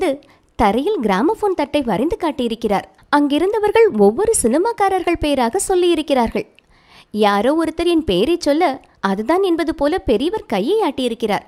தரையில் கிராமபோன் தட்டை வரைந்து காட்டியிருக்கிறார் அங்கிருந்தவர்கள் ஒவ்வொரு சினிமாக்காரர்கள் பெயராக சொல்லியிருக்கிறார்கள் யாரோ ஒருத்தர் என் பெயரை சொல்ல அதுதான் என்பது போல பெரியவர் கையை ஆட்டியிருக்கிறார்